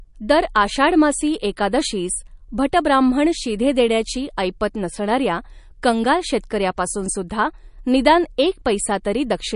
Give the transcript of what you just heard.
दर आषाढमासी एकादशीस भटब्राह्मण शिधे देण्याची ऐपत नसणाऱ्या कंगाल शेतकऱ्यापासून सुद्धा निदान एक पैसा तरी दक्षिणा